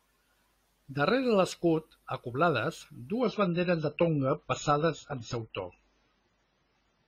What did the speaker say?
Darrere l'escut, acoblades, dues banderes de Tonga passades en sautor.